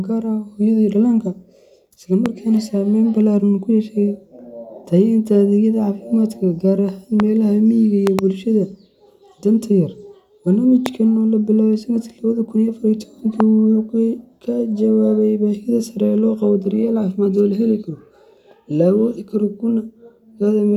gaar u ah hooyada iyo dhallaanka, isla markaana saameyn ballaaran ku yeeshay tayeynta adeegyada caafimaadka, gaar ahaan meelaha miyiga ah iyo bulshada danyarta ah. Barnaamijkan oo la bilaabay sanadkii labadi kun iyo afar iyo tobankii, wuxuu ka jawaabayay baahida sare ee loo qabo daryeel caafimaad oo la heli karo, la awoodi karo, kana gaadha